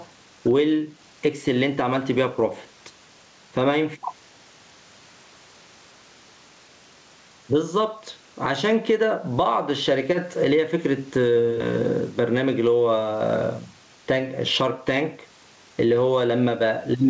والاكس اللي انت عملت بيها بروفيت فما ينفعش بالظبط عشان كده بعض الشركات اللي هي فكرة آه، برنامج اللي هو آه، تانك الشارك تانك اللي هو لما ب... لما